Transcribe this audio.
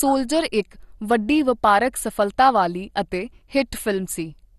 Soldier' ਇੱਕ ਵੱਡੀ ਵਪਾਰਕ ਸਫਲਤਾ ਵਾਲੀ ਅਤੇ ਹਿੱਟ ਫ਼ਿਲਮ ਸੀ।